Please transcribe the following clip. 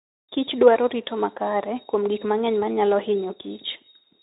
Kich dwaro rito makare kuom gik mang'eny ma nyalo hinyo kich.